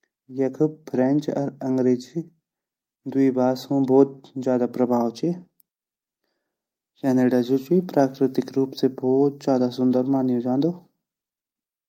यख फ्रेंच अर अंग्रेजी द्वी भाषा भोत ज़्यादा प्रभाव ची कनाडा जु ची प्राकृतिक रूप से भोत ज़्यादा सुन्दर मान्यु जांदू